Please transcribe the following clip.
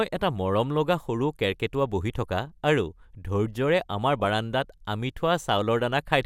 মই এটা মৰমলগা সৰু কেৰ্কেটুৱা বহি থকা আৰু ধৈৰ্য্যৰে আমাৰ বাৰান্দাত আমি থোৱা চাউলৰ দানা খাই